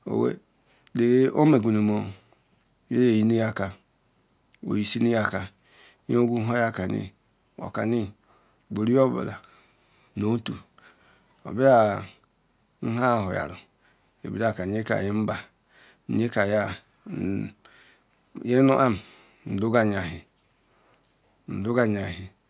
la omeganum meya yin i aka obola nhan who yaru ika nu yin obo ka yin eli yin kam nzo nu duu ahen